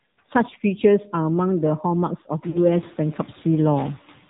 such features are among the hallmarks of U S bankruptcy law